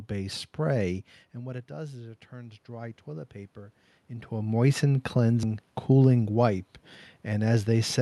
based spray, and what it does is it turns dry toilet paper into a moistened, cleansing, cooling wipe, and as they say,